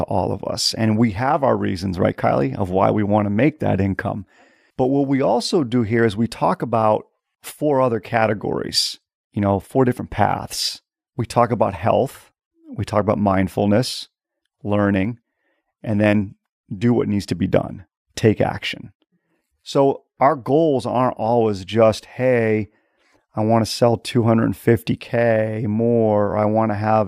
all of us. And we have our reasons, right, Kylie, of why we want to make that income. But what we also do here is we talk about four other categories, you know, four different paths. We talk about health, we talk about mindfulness, learning, and then do what needs to be done, take action. So our goals aren't always just, hey, I want to sell 250K more, or I want to have